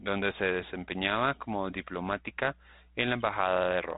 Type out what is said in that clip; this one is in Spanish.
donde se desempeñaba como diplomática en la embajada de